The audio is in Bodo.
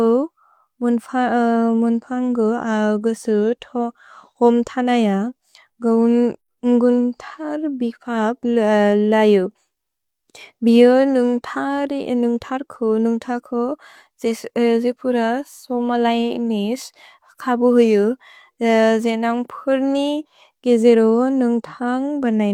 मुन्पुन्गो गसो थो होन् तनय। न्गुन्तर् बिफव् लयु। भियो नुन्ग्तर् को जेपुर सोमलय् निस् खबुहुयु। जेनन्ग् पुर्नि गेसेरो नुन्ग्तन्ग् बेनय्नु।